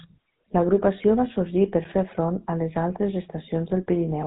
L'agrupació va sorgir per fer front a les altres estacions del Pirineu.